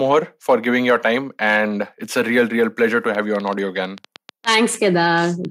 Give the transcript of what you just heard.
Mohor, for giving your time, and it's a real, real pleasure to have you on Audio Gyan. Thanks, Kedar. It's